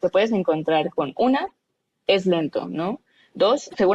te puedes encontrar con una, es lento, ¿no? Dos,